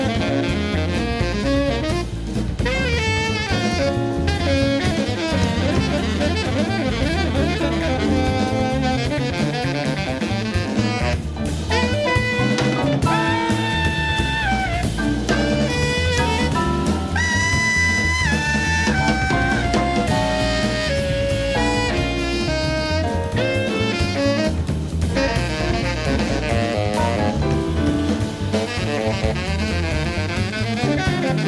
Thank